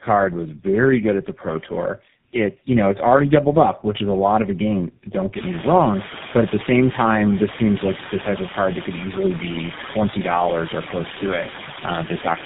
card was very good at the Pro Tour it's you know it's already doubled up which is a lot of a gain don't get me wrong but at the same time this seems like the type of card that could easily be $20 or close to it uh, this